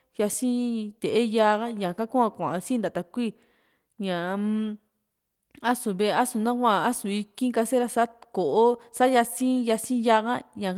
yasi te´e yaa ha ñaka hua kuaa sinta takui ñaa-m a´su ve´e a´su nahua a´su iki´nkase ra sa ko´o sa yasii yasi´nyaa ka ñaka